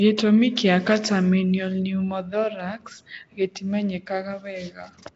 Gĩtũmi kĩa catamenial pneumothorax gĩtimenyekaga wega,